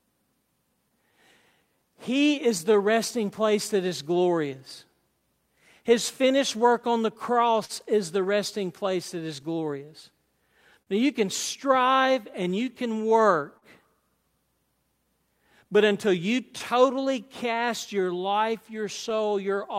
He is the resting place that is glorious. His finished work on the cross is the resting place that is glorious. Now, you can strive and you can work, but until you totally cast your life, your soul, your